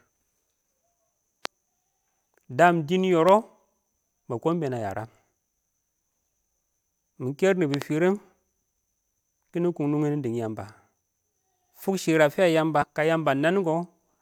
dəəm dɪɪn, yɔrɔ mə kɔɔm ɪng been a yərəm. Mɪ kɛrɪ nɪbɪ fɪrɪn, kɪnɪ kʊn nɪyʒ nʊngdɛn yəmbə, fʊk shɪr ə fɪyə ɪng yəmbə, kə yəmba ɪng nɛn kʊ,